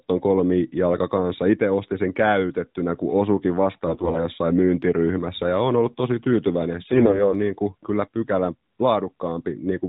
kolmi jalka kanssa. Itse ostin sen käytettynä, kun osukin vastaa tuolla jossain myyntiryhmässä ja on ollut tosi tyytyväinen. Siinä on jo niin kuin, kyllä pykälän laadukkaampi niin kuin